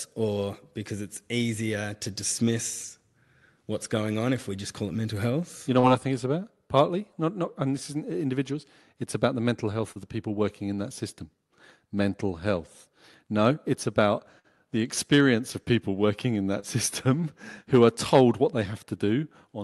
or because it's easier to dismiss what's going on if we just call it mental health. You know what I think it's about? Partly, not, not and this isn't individuals, it's about the mental health of the people working in that system. Mental health. No, it's about the experience of people working in that system who are told what they have to do